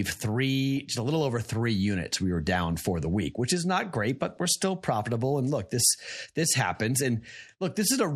three, just a little over three units we were down for the week, which is not great, but we're still profitable. And look, this this happens. And look, this is a